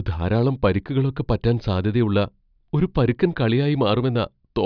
ധാരാളം പരിക്കുകളൊക്കെ പറ്റാൻ സാധ്യതയുള്ള ഒരു പരുക്കൻ കളിയായി മാറുമെന്നാ